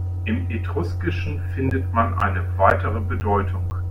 Im Etruskischen findet man eine weitere Bedeutung: